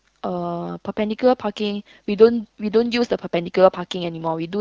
uh perpendicular parking we don't we don't use the perpendicular parking anymore we do